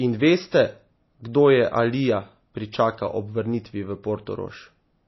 In veste, kdo je Alija pričakal ob vrnitvi v Portorož?